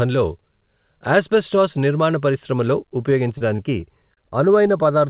asbestos నిర్మాణ పరిశ్రమలో ఉపయోగించడానికి అనువైన